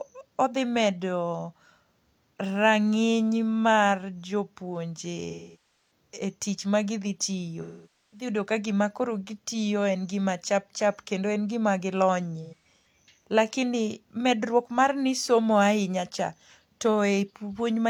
odhi medo rang'iny mar jopuonje e tich ma gidhi tiyo. yudo ka gima koro gitiyo en gima chap chap kendo en gima gilonye. Lakini medruok mar ni isomo ahinya cha to e puonj ma